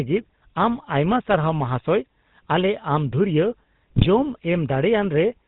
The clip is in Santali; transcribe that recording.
ᱞᱟᱹᱜᱤᱫ ᱟᱢ ᱟᱭᱢᱟ ᱥᱟᱨᱦᱟᱣ , ᱢᱟᱦᱟᱥᱚᱭ ᱾ ᱟᱞᱮ ᱟᱢ ᱜᱷᱩᱨᱤᱭᱟᱹ ᱡᱚᱢ ᱮᱢ ᱫᱟᱲᱮᱭᱟᱱ ᱨᱮ